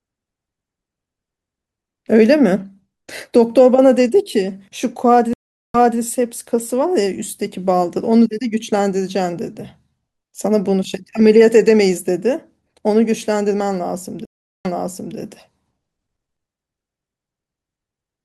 Öyle mi? Doktor bana dedi ki şu quadriceps kası var ya üstteki baldır. Onu dedi güçlendireceğim dedi. Sana bunu şey ameliyat edemeyiz dedi. Onu güçlendirmen lazım dedi.